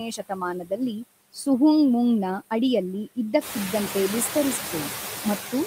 ಶತಮಾನದಲ್ಲಿ ಸುಹುಂಗ್‌ಮುಂಗ್‌ನ ಅಡಿಯಲ್ಲಿ ಇದ್ದಕ್ಕಿದ್ದಂತೆ ವಿಸ್ತರಿಸಿತು ಮತ್ತು